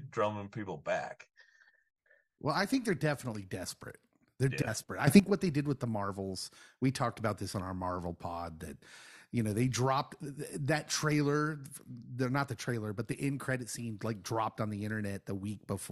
drumming people back. Well, I think they're definitely desperate. They're yeah. desperate. I think what they did with the Marvels, we talked about this on our Marvel pod that, you know, they dropped that trailer. They're not the trailer, but the end credit scene like dropped on the internet the week